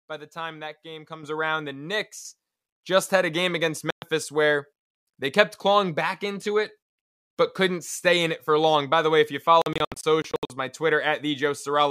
by the time that game comes around. The Knicks just had a game against Memphis where they kept clawing back into it, but couldn't stay in it for long. By the way, if you follow me on socials, my Twitter at the Joe Ceraulo,